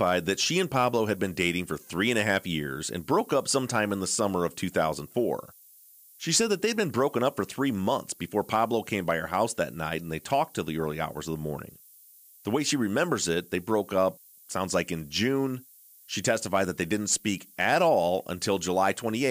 that she and Pablo had been dating for three and a half years and broke up sometime in the summer of 2004. She said that they'd been broken up for three months before Pablo came by her house that night and they talked till the early hours of the morning. The way she remembers it, they broke up, sounds like in June, she testified that they didn't speak at all until July 28th